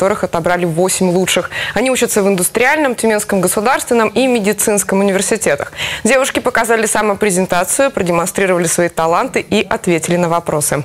которых отобрали 8 лучших. Они учатся в индустриальном, Тюменском государственном и медицинском университетах. Девушки показали самопрезентацию, продемонстрировали свои таланты и ответили на вопросы.